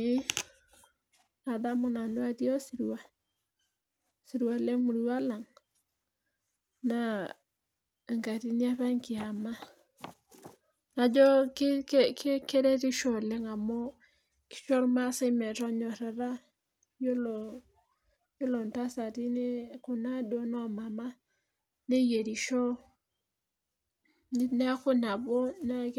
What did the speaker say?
nadamu nanu atii osirua, osirua lemurua ang' naa enkatini apa enkiama najo keretisho oleng' amuu keisho irrmaasai metonyorata iyolo intasatin Kuna duo noo mama neyierisho neaku naboo